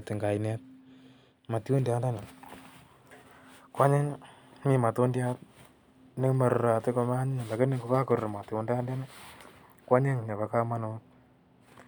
eng kainet. Matundiat ndani, koanyin mi matundiat ne ngomarurot komaanyiny lakiini ngo kakurur matuandiani koanyiny nebo kamanganut